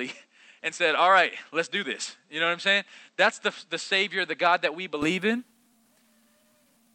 and said, All right, let's do this. You know what I'm saying? That's the, the Savior, the God that we believe in.